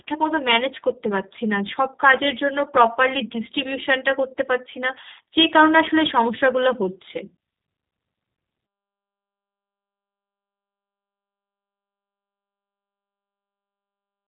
ঠিকঠাক মতো ম্যানেজ করতে পারছি না সব কাজের জন্য প্রপারলি ডিস্ট্রিবিউশনটা করতে পারছি না যে কারণে আসলে এই সমস্যাগুলো হচ্ছে